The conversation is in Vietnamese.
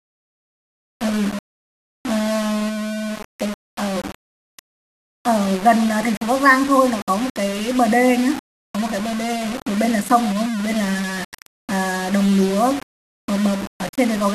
ừ. Ờ, cái ờ, ở gần à, thành phố Bắc Giang thôi nó có một cái bờ đê nhá có một cái bờ đê một bên là sông đúng không một bên là à, đồng lúa mà, mà ở trên đấy có